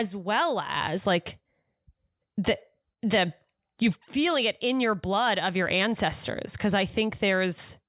as well as like the the you feeling it in your blood of your ancestors because i think there's